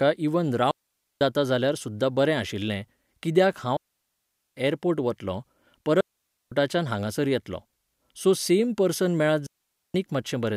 even round जाता जाल्यार सुद्दा बरें आशिल्लें, किद्याक हांव एरपोर्ट वतलों, परत एयर्पोटच्यान हांगासर येतलों.सो सेम पर्सन मेळत आनीक मातशें बरें